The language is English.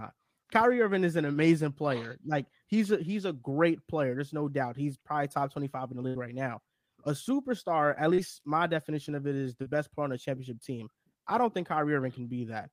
not. Kyrie Irving is an amazing player. Like he's a he's a great player. There's no doubt. He's probably top 25 in the league right now. A superstar, at least my definition of it, is the best player on a championship team. I don't think Kyrie Irving can be that.